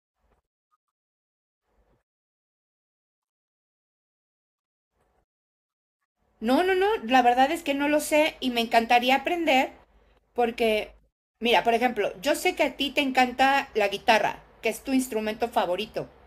No, no, no, la verdad es que no lo sé y me encantaría aprender porque, mira, por ejemplo, yo sé que a ti te encanta la guitarra, que es tu instrumento favorito.